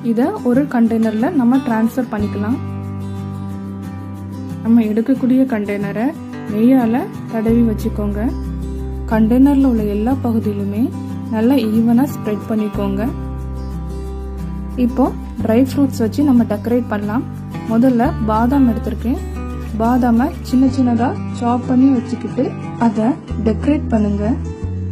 இதை ஒரு கண்டெய்னரில் நம்ம டிரான்ஸ்ஃபர் பண்ணிக்கலாம் நம்ம எடுக்கக்கூடிய கண்டெய்னரை நெய்யால் தடவி வச்சுக்கோங்க கண்டெய்னரில் உள்ள எல்லா பகுதியிலுமே நல்லா ஈவனாக ஸ்ப்ரெட் பண்ணிக்கோங்க இப்போது ட்ரை ஃப்ரூட்ஸ் வச்சு நம்ம டெக்கரேட் பண்ணலாம் முதல்ல பாதாம் எடுத்திருக்கேன் பாதாமை சின்ன சின்னதாக சாப் பண்ணி வச்சுக்கிட்டு அதை டெக்கரேட் பண்ணுங்கள்